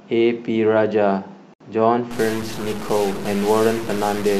A P Rajah John Fearns Nicoll and Warren Fernandez